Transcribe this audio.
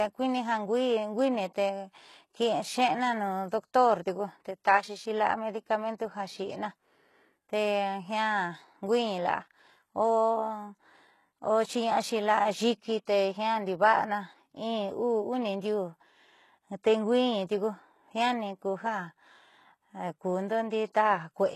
tee akui'ini ja nkuiini xe'ena nuu doctor tiuku ta'axixi la'a medicamente ja xi'ina tee jiaa nkuiiñi la'a o chiiña'axi la'a yiki te jiaa ndiuva'ana in, uu, uni ndiuu tee kuiin tiuku jiaani kuja kuundo ndii tajkue'e.